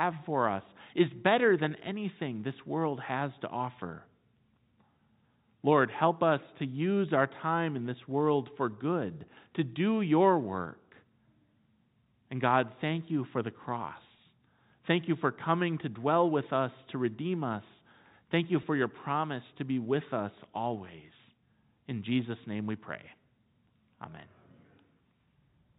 for us is better than anything this world has to offer. Lord, help us to use our time in this world for good, to do your work. And God, thank you for the cross. Thank you for coming to dwell with us, to redeem us. Thank you for your promise to be with us always. In Jesus' name we pray. Amen.